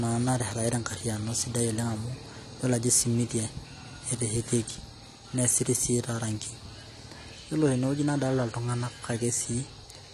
na nateshetaki tenkarinao sapuk oleng idol ajo esimiti eteshetieki yiolo tenewueji nadolta ltunganak ake